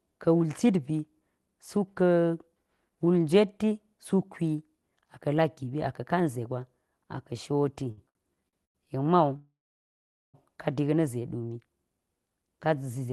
Ka̱a̱ wul cit bi suk wul njetti suk ka̱a̱ kwi aka̱ lak giɓi aka̱ kan ze gwa aka̱ shoti yek ma wu ka̱ ndik na̱ ze ɗumi, ka̱ ze